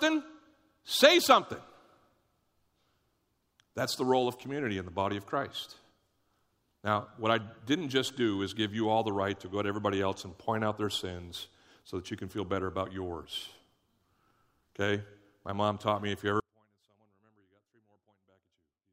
say something. That's the role of community in the body of Christ. Now, what I didn't just do is give you all the right to go to everybody else and point out their sins so that you can feel better about yours. Okay? My mom taught me if you ever These